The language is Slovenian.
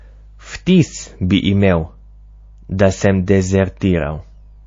Vtis bi imel, da sem dezertiral.